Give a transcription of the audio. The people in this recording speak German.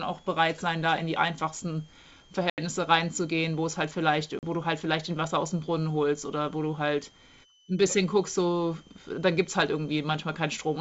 auch bereit sein, da in die einfachsten Verhältnisse reinzugehen, wo es halt vielleicht, wo du halt vielleicht den Wasser aus dem Brunnen holst oder wo du halt ein bisschen guckst, so, dann gibt's halt irgendwie manchmal keinen Strom.